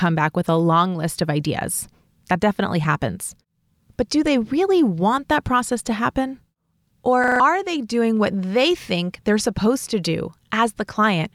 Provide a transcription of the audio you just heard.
come back with a long list of ideas. That definitely happens. But do they really want that process to happen? Or are they doing what they think they're supposed to do as the client